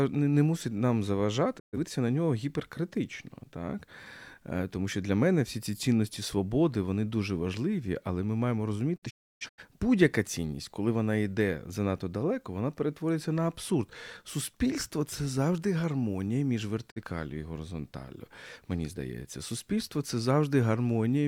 не мусить нам заважати дивитися на нього гіперкритично. так? Е, тому що для мене всі ці цінності свободи вони дуже важливі, але ми маємо розуміти, що будь-яка цінність, коли вона йде занадто далеко, вона перетворюється на абсурд. Суспільство це завжди гармонія між вертикалю і горизонталю. Мені здається, суспільство це завжди гармонія